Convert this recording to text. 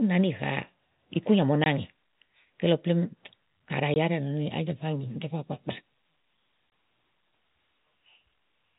ú nàá nì na ikúnyà màa ú nàáa ŋè. kèlɔ plém kà ɖa yá ɖɛ́ɛ ànà nɔ́ni Ajafa àákpàklà.